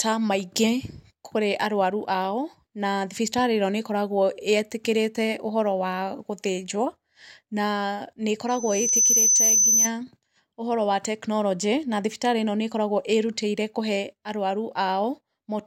maingĩ kũrĩ arwaru ao, na thibitarĩ ĩno nĩ ĩkoragwo ĩtĩkĩrĩte ũhoro wa gũthĩnjwo, na nĩ ĩkoragwo ĩtĩkĩrĩte nginya ũhoro wa tekinoronjĩ, na thibitarĩ ĩno nĩ ĩkoragwo ĩrutĩire kũhe arũaru ao